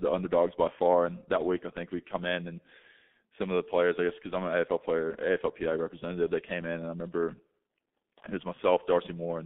the underdogs by far. And that week, I think we come in and some of the players, I guess, because I'm an AFL player, AFLPA representative, they came in and I remember it was myself, Darcy Moore,